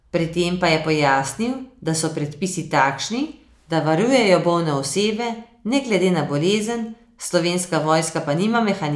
Pri tem pa je pojasnil, da so predpisi takšni, da varujejo bolne osebe, ne glede na bolezen, Slovenska vojska pa nima